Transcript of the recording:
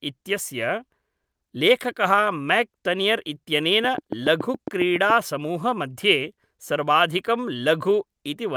इत्यस्य लेखकः मैक् तनियर् इत्यनेन लघुक्रीडासमूहमध्ये सर्वाधिकं लघु इति